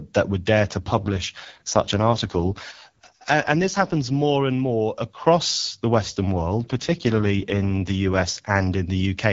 that would dare to publish such an article. And this happens more and more across the Western world, particularly in the US and in the UK.